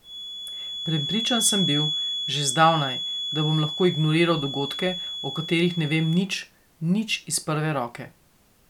Prepričan sem bil, že zdavnaj, da bom lahko ignoriral dogodke, o katerih ne vem nič, nič iz prve roke.